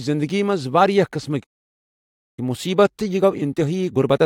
زندگی منٛز واریٛاہ قٕسمٕک مُصیٖبتہٕ تہٕ یہِ گوٚو انتہٲئی غربتَس